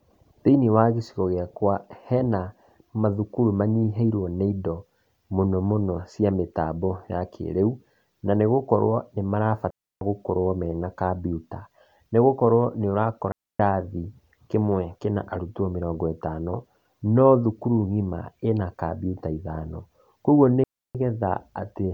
Thĩiniĩ wa gĩcigo gĩakwa hena mathukuru manyihĩirwo nĩ indo, mũno mũno cia mĩtambo ya kĩrĩũ, na nĩ gũkorwo nĩ marabatara gũkorwo mena kampiuta. Nĩgũkorwo nĩ ũrakora kĩrathi kĩmwe kĩna arutwo mĩrongo ĩtano, no thukuru ng'ima ĩna kampiuta ithano. Koguo nĩgetha atĩ